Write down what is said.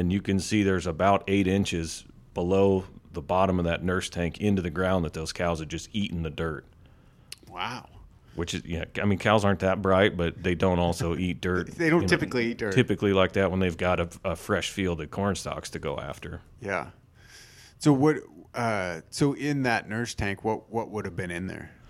then you can see there's about eight inches below the bottom of that nurse tank into the ground that those cows had just eaten the dirt. Wow. Which is yeah, I mean cows aren't that bright, but they don't also eat dirt. they don't typically know, eat dirt. Typically like that when they've got a, a fresh field of corn stalks to go after. Yeah. So what? Uh, so in that nurse tank, what what would have been in there?